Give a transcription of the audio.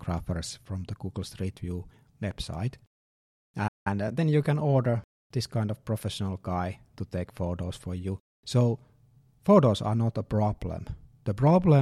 photographers from the Google Street View website. And uh, then you can order this kind of professional guy to take photos for you. So photos are not a problem. The problem